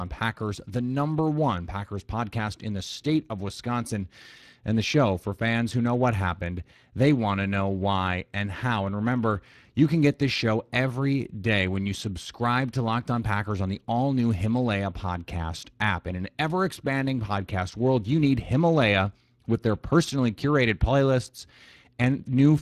On Packers, the number one Packers podcast in the state of Wisconsin. And the show for fans who know what happened, they want to know why and how. And remember, you can get this show every day when you subscribe to Locked On Packers on the all new Himalaya podcast app. In an ever expanding podcast world, you need Himalaya with their personally curated playlists and new